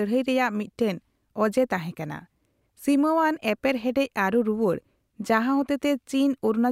ᱞᱟᱹᱲᱦᱟᱹᱭ ᱨᱮᱭᱟᱜ ᱢᱤᱫᱴᱟᱝ ᱚᱡᱮ ᱛᱟᱦᱮᱸᱠᱟᱱᱟ ᱥᱤᱢᱟᱹᱣᱟᱱ ᱮᱯᱮᱨᱦᱮᱸᱰᱮᱡᱽ ᱟᱹᱨᱩ ᱨᱩᱣᱟᱲ, ᱡᱟᱦᱟᱸ ᱦᱚᱛᱮᱛᱮ ᱪᱤᱱ ᱚᱨᱩᱱᱟᱪᱚᱞ